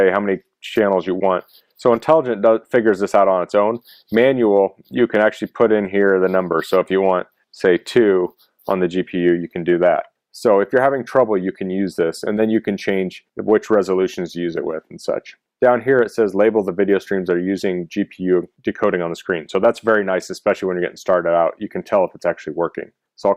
how many channels you want. So Intelligent does, figures this out on its own. Manual, you can actually put in here the number. So if you want, say, two on the GPU, you can do that. So if you're having trouble, you can use this, and then you can change which resolutions to use it with and such. Down here it says label the video streams that are using GPU decoding on the screen. So that's very nice, especially when you're getting started out. You can tell if it's actually working. So I'll